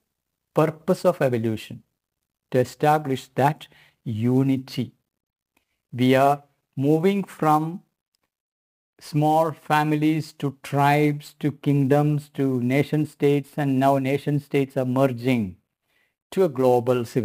purpose of evolution to establish that unity. We are moving from small families to tribes to kingdoms to nation states, and now nation states are merging to a global